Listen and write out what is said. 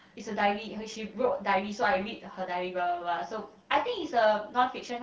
is a diary he she wrote so I read her diary blah blah blah so I think is a non fiction